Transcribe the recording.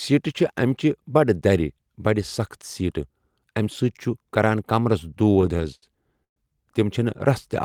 سیٖٹہٕ چھِ امِچہِ بَڑٕ دَرِ بَڑٕ سخٕت سیٖٹہٕ امہِ سۭتۍ چھُ کَران کَمرَس دود حَظ تِم چھنہٕ رَس تہِ